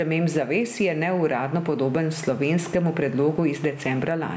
sprememb zavez je neuradno podoben slovenskemu predlogu iz decembra